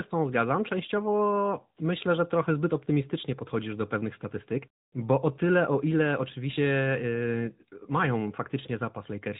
z tą zgadzam, częściowo myślę, że trochę zbyt optymistycznie podchodzisz do pewnych statystyk, bo o tyle, o ile oczywiście yy, mają faktycznie zapas